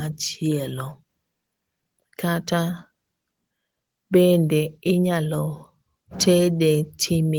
machielo. Kata bende inyalo tede timiyo